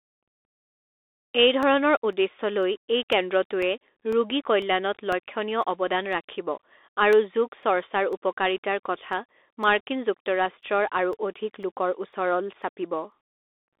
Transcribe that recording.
এই ধৰণৰ উদ্দেশ্য লৈ এই কেন্দ্ৰটোৱে ৰোগী কল্যাণত লক্ষ্যণীয় অৱদান ৰাখিব আৰু যোগচৰ্চাৰ উপকাৰিতাৰ কথা মাৰ্কিন যুক্তৰাষ্ট্ৰৰ আৰু অধিক লোকৰ ওচৰল চাপিব।